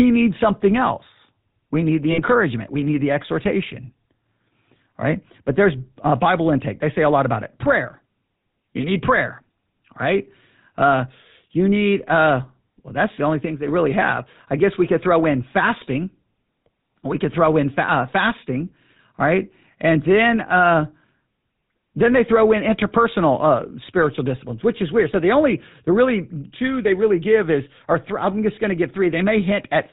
need something else. We need the encouragement. We need the exhortation. Right, But there's uh, Bible intake. They say a lot about it. Prayer. You need prayer. Right, Uh, you need, uh, well, that's the only things they really have. I guess we could throw in fasting. We could throw in fa- uh, fasting. All right. And then, uh, then they throw in interpersonal uh, spiritual disciplines, which is weird. So the only, the really two they really give is, or th- I'm just going to give three. They may hint at